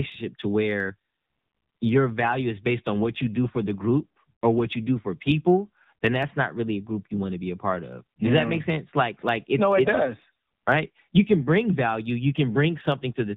relationship to where your value is based on what you do for the group or what you do for people then that's not really a group you want to be a part of does mm. that make mm. sense like like it's no it, it does right? You can bring value, you can bring something to the